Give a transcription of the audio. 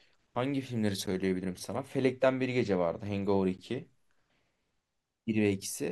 hangi filmleri söyleyebilirim sana? Felekten Bir Gece vardı. Hangover 2. Bir ve ikisi.